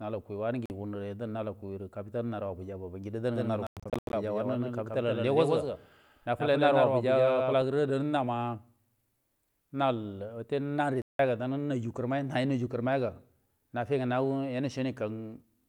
natakkui nga natakkiu capital naru abujan mba, capital abuya wani capital legos nafillai naji abuyan mba hirin nama yau ritaya ga naju kirmiu ga nafigu yanu ene sonikan